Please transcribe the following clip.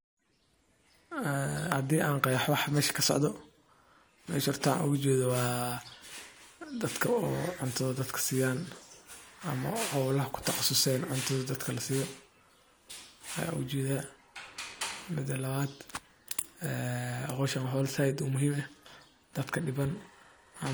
Ee hadii aan qeexo wax meesha ka socdo mesha hortaa waxa oga jeeda waa dadka oo cuntada dadka siiyaan ama hawlaha ku takhasuseen cuntada dadka la siyo waxaa u jeedaa ,mida labaad ee howshan hool sait u muhiim ah dadka dhiban